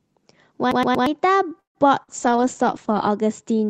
Wanita bought soursop for Augustine